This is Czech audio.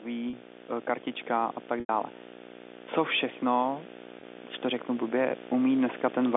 ví, eh, kartička a tak dále. Co všechno, když to řeknu blbě, umí dneska ten